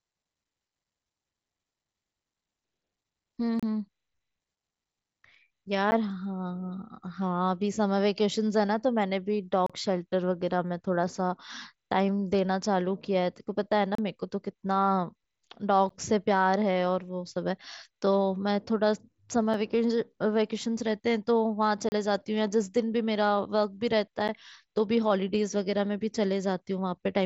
हम्म हम्म, यार हाँ हाँ अभी समर वेकेशंस है ना तो मैंने भी डॉग शेल्टर वगैरह में थोड़ा सा टाइम देना चालू किया है तेको पता है ना मेरे को तो कितना डॉग से प्यार है और वो सब है तो मैं थोड़ा समर वेकेशन वेकेशंस रहते हैं तो वहाँ चले जाती हूँ या जिस दिन भी मेरा वर्क भी रहता है तो भी हॉलीडेज वगैरह में भी चले जाती हूँ वहाँ पे टाइम